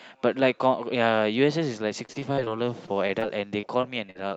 but like com~ ya U_S_S is like sixty five dollar for adult and they call me an adult